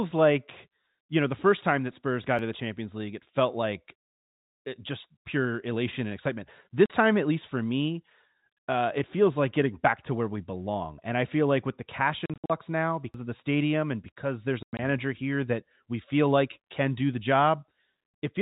like you know the first time that Spurs got into the Champions League, it felt like eh, just pure elation and excitement. This time, at least for me, uh, it feels like getting back to where we belong. And I feel like with the cash influx now, because of the stadium and because there's a manager here that we feel like can do the job, it